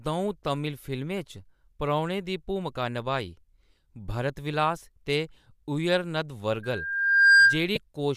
दʼऊं तमिल फिल्में च परौह्‌‌ने दी भूमका नभाई, भरत विलास ते उयर्नदवरगल, जेह्‌‌ड़ी